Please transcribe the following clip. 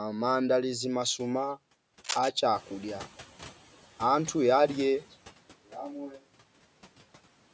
maandilizi masuma acha kudia antuya yadie yamwe